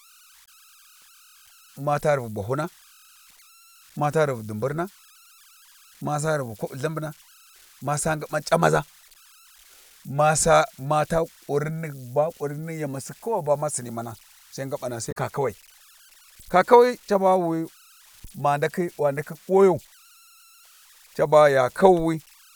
ma ta ruvu bahuna, ma ta ruvu duburna ma sa ruvu kwabu lthabuna ma sa ngaban c'amaza, masa ma ta kurinni ba kurrini yamasi kawai caba wi ma ndakhi wa ndakhi kuwayo caba ya kauwuwi,